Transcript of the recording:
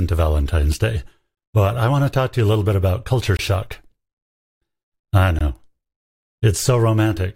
to Valentine's Day, but I want to talk to you a little bit about culture shock. I know. It's so romantic.